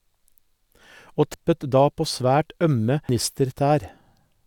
Og trampet da på svært ømme ministertær.